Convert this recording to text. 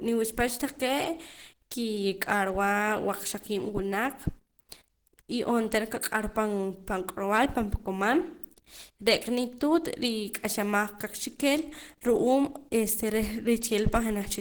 niwuxpach taqee' kii k'arwa waqxaqiib' wunaq y onteera kaq'ar pan pan q'orb'al pan poqomam re'ka nituut rik'axamaj kaqchikel ru'uum reh richila pan jenaj cha